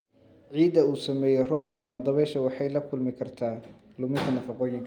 Ciidda uu saameeyay dabayshu waxay la kulmi kartaa luminta nafaqooyinka.